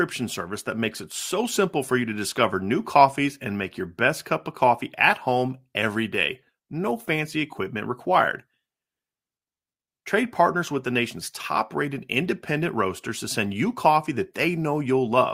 service that makes it so simple for you to discover new coffees and make your best cup of coffee at home every day. No fancy equipment required. Trade partners with the nation's top rated independent roasters to send you coffee that they know you'll love